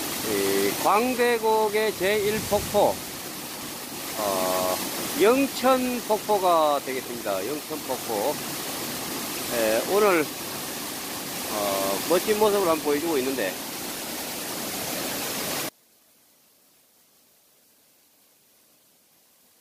광대곡의 제1폭포 어, 영천폭포가 되겠습니다 영천폭포 에, 예, 오늘 어, 멋진 모습을 한번 보여주고 있는데